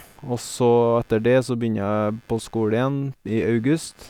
Og så etter det så begynner jeg på skole igjen, i august.